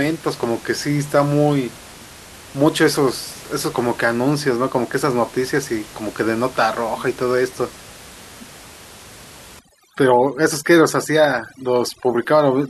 momentos como que sí está muy mucho esos, esos como que anuncios, ¿no? Como que esas noticias y como que de nota roja y todo esto. Pero esos que los hacía, los publicaba la